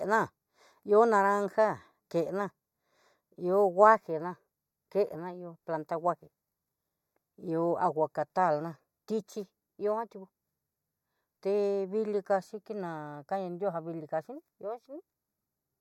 kena ihó naranja kena ihó huaje na kena ihó planta huaje ihó aguacatalna tichí ihó atió té vili kaxhikina kandia dió vili kaxhini ihó xhini